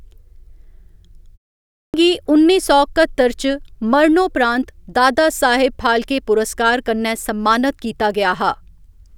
गी उन्नी सौ कत्तर च मरणोपरांत दादा साहेब फाल्के पुरस्कार कन्नै सम्मानत कीता गेआ हा।